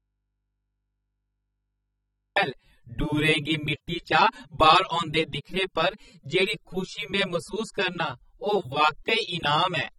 पैह्‌ल ङूरें गी मिट्टी चा बाह्‌र औंदे दिक्खने पर जेह्‌ड़ी खुशी में मसूस करनां ओह् बाकई इनाम ऐ।